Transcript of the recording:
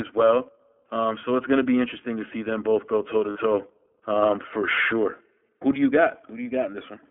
as well. Um, so it's gonna be interesting to see them both go toe to toe, for sure. Who do you got? Who do you got in this one?